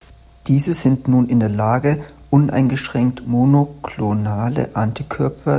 Diese sind nun in der Lage, uneingeschränkt monoklonale Antikörper